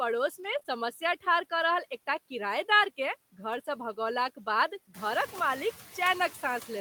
पड़ोसमे समस्या ठाढ़ कऽ रहल एकटा किरायेदारकेँ घरसँ भगओलाक बाद घरक मालिक चैनक साँस